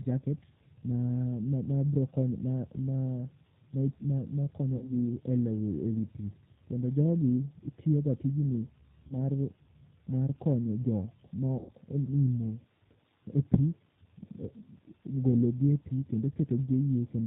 jacket ma konyo gi lewo e wi pii kendo jogi tiyo ga tijni mar konyo jok ma onimo e pii golo gi e pii kendo keto gi e yie kendo